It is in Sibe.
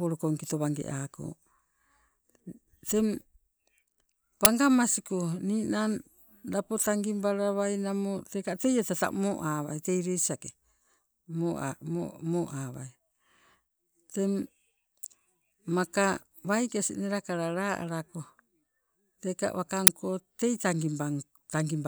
polokong kito wange ako. Teng pangamasko ninang lapo tangibalawai namo teka teie tata mo awai tei leisake moawai, teng maka waikes nelakala laa alako teka wakang kot tei tangibangko.